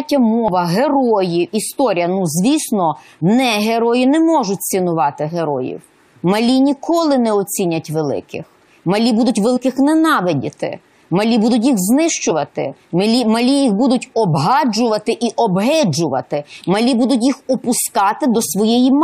мова, герої, історія. Ну, звісно, не герої не можуть цінувати героїв. Малі ніколи не оцінять великих. Малі будуть великих ненавидіти. Малі будуть їх знищувати, малі малі їх будуть обгаджувати і обгеджувати. Малі будуть їх опускати до своєї